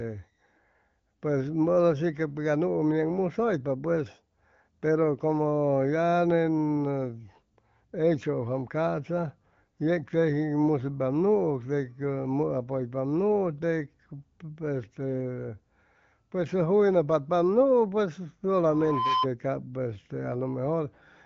pues hora shi que ca nuu musʉypa pues pero como ya nen eychu ajwam ca'sa yeg teji musʉypap nuu tec te mʉa pʉypap nuu tei te este ca juyʉnʉ patpa nuu pus solamente que cap este alomejor